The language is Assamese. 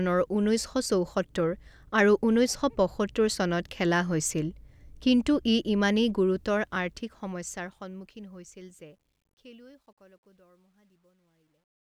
ঊনৈছ শ চৌসত্তৰ আৰু ঊনৈছ শ পঁসত্তৰ চনত খেলা হৈছিল, কিন্তু ই ইমানেই গুৰুতৰ আৰ্থিক সমস্যাৰ সন্মুখীন হৈছিল যে খেলুৱৈসকলকো দৰমহা দিব নোৱাৰিলে।